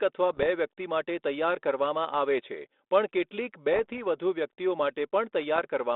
અથવા બે વ્યક્તિ માટે તૈયાર કરવામાં આવે છે પણ કેટલીક બેથી વધુ વ્યક્તિઓ માટે પણ તૈયાર કરવામાં